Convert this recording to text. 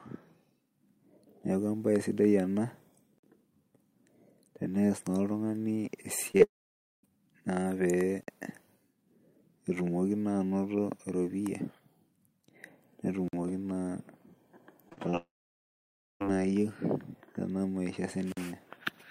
tenees naa oltung'ani esiai naa pee etumoki naa anoto, iropiyiani netumoki naa atalaa naa yieu tena maisha.